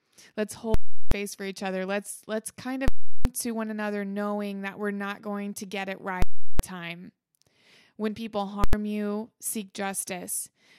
Let's hold space for each other. Let's let's kind of to one another knowing that we're not going to get it right time when people harm you, seek justice.